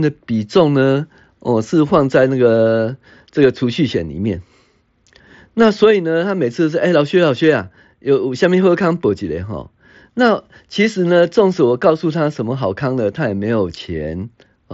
的比重呢，哦，是放在那个这个储蓄险里面。那所以呢，他每次是哎，老薛老薛啊。有下面会看博基嘞哈，那其实呢，纵使我告诉他什么好康的，他也没有钱